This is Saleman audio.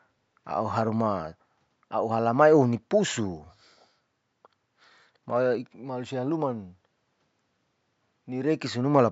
a'u haromat a'u halamai oh nipusu mai sialuman ni rekis